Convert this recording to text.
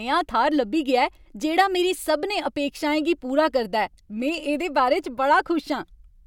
नेहा थाह्र लब्भी गेआ ऐ जेह्ड़ा मेरी सभनें अपेक्षाएं गी पूरा करदा ऐ में एह्दे बारे च बड़ा खुश आं।